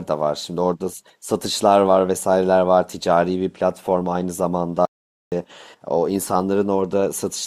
da var. Şimdi orada s- satışlar var vesaireler var. Ticari bir platform aynı zamanda şimdi o insanların orada